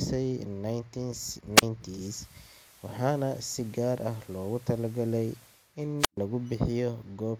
dhisay 1990s, waxaana si gaar ah loogu talagalay in lagu bixiyo goob